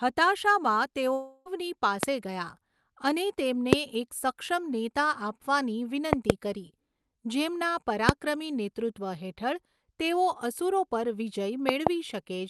હતાશામાં, તેઓ શિવની પાસે ગયા અને તેમને એક સક્ષમ નેતા આપવાની વિનંતી કરી જેમના પરાક્રમી નેતૃત્વ હેઠળ તેઓ અસુરો પર વિજય મેળવી શકે